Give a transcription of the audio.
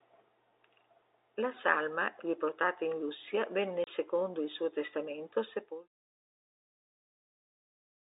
La salma, riportata in Russia, venne secondo il suo testamento sepolta a Sebastopoli.